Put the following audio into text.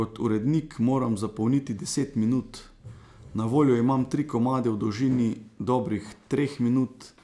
Kot urednik moram zapolniti deset minut, na voljo imam tri komade v dolžini dobrih treh minut